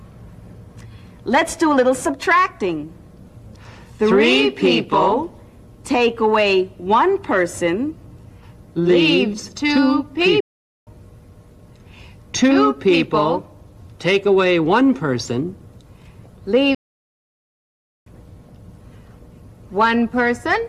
Let's do a little subtracting. Three people take away one person leaves two people. Two people take away one person. Leaves One person